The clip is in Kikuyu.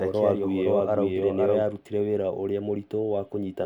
akĩaria ũhoro wa ngui ĩyo araugire nĩyo yarutire wĩra ũrĩa mũritũ wa kũnyiita